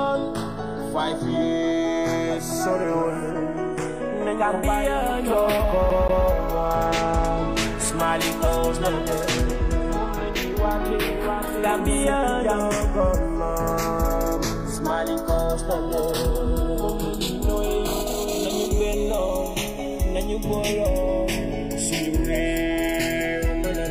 burman 5 years sorry oh and got fire Toko Smiley goes no Gambia come Smiling coast Nanyu beno Nanyu bolo